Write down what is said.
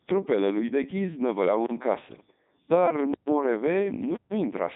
trupele lui de ghiz năvăleau în casă. Dar Moreve nu intrase.